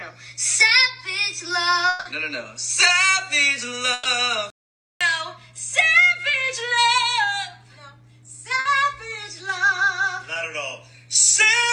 no. Savage love. No, no, no. Savage love. no. Savage love. No. Savage love. Not at all. Savage